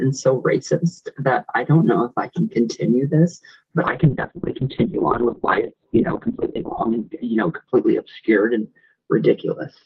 and so racist that I don't know if I can continue this, but I can definitely continue on with why it's, you know, completely wrong and, you know, completely obscured and ridiculous.